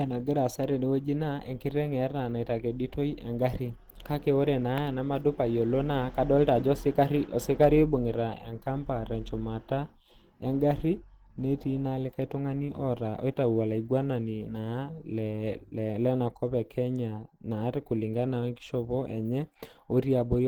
nagira assa teneweji naa enkiteng etaae naitakeditoi engari, kake wore enamadup ayiolo naa kadolita ajo osikari oibungita enkamba tenchumata engari netii likae tungani otaa oitayu ollaingwanani naa oitayu olenakop ee Kenya naa (kulingana) wenkishopo enye otii abori